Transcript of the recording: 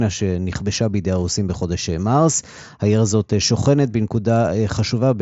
שנכבשה בידי הרוסים בחודש מרס. העיר הזאת שוכנת בנקודה חשובה